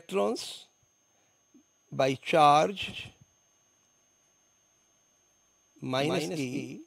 electrons by charge minus E